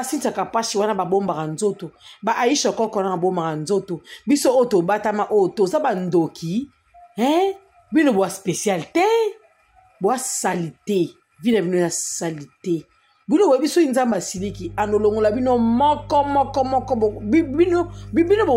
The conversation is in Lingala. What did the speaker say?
basinsaka mpasi wana babombaka nzoto baaisha koko wana babombaka nzoto biso oyo tobatama oyo toza bandoki eh? bino bwa spécial te bwa sali te vina bino ya sali te bino boyebi so nzambe asiliki anolongola bino moko moko moko bino